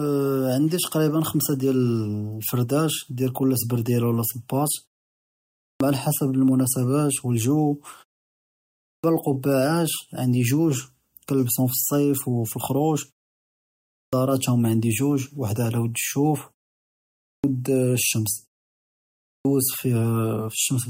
עַנְדִי תַקרִיבַּא חַמְסָה דִיַאל לְפְרָדַאת דִיַאל כֹּל סְבַּרְדִילָה וְלָא סְבַּאט עַלَى חְסַב לְמֻנַאסְבַּات וּלְגַּוּ לְלְקַבַּעַאת עַנְדִי גּוּז' כּנְלְבְּסְהֹם פִּלְסִיף וּפַלְחֻ'רוֹג לַנְזַּארַאת הוּמַּה עַנְדִי גּוּז' וְחֶדַא עַלَى וְדּ אֶשּׁוּף וְדּ אֶשֶּׁמְש כּנְדּוּז פִּאֶשֶּׁמְש